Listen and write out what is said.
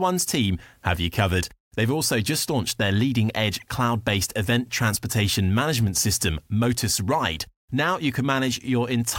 One's team have you covered. They've also just launched their leading edge cloud based event transportation management system, Motus Ride. Now you can manage your entire